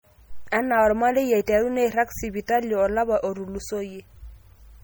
Ana omarei aiteru neirag sipitani olapa otulusoyie